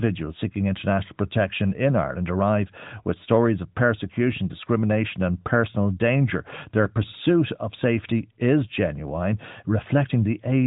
individuals seeking international protection in Ireland arrive with stories of persecution, discrimination, and personal danger. Their pursuit of safety is genuine, reflecting the age